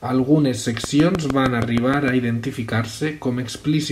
Algunes seccions van arribar a identificar-se com explícitament